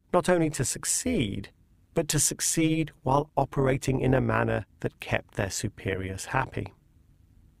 not only to succeed, but to succeed while operating in a manner that kept their superiors happy.